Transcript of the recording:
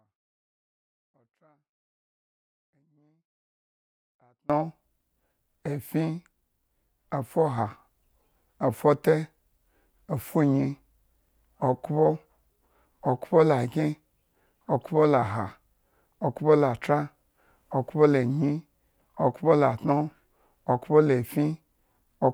atno, ofin, ofoha, ofote, ofonyi, okhpo, okhpoakyen, okhpoaha, okhpolatra, okhpolaanyi, okhpolaatno, okhpoafin,